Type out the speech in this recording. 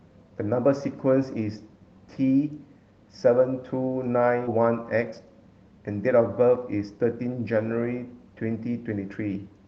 the number sequence is T seven two nine one X and date of birth is thirteen January twenty twenty three